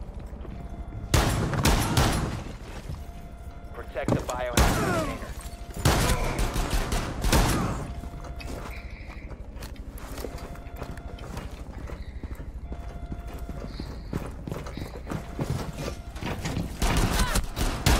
Protect the biohazard container.